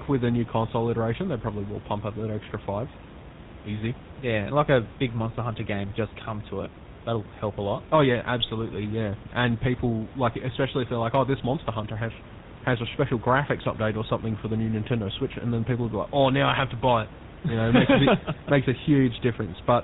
with the new console iteration, they probably will pump up that extra five, easy. Yeah, like a big Monster Hunter game, just come to it. That'll help a lot. Oh yeah, absolutely, yeah. And people like, especially if they're like, oh, this Monster Hunter has has a special graphics update or something for the new Nintendo Switch, and then people will be like, oh, now I have to buy it. You know, it makes a, bit, makes a huge difference. But